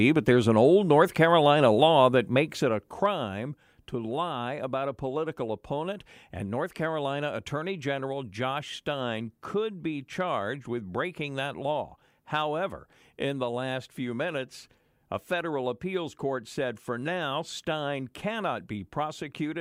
be, but there's an old North Carolina law that makes it a crime to lie about a political opponent, and North Carolina Attorney General Josh Stein could be charged with breaking that law. However, in the last few minutes, a federal appeals court said for now, Stein cannot be prosecuted